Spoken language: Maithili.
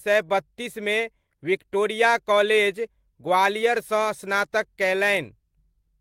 सय बत्तीसमे विक्टोरिया कॉलेज, ग्वालियरसँ स्नातक कयलनि।